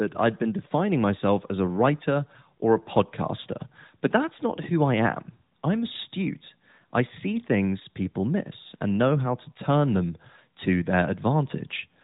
that I'd been defining myself as a writer or a podcaster. But that's not who I am. I'm astute. I see things people miss and know how to turn them to their advantage.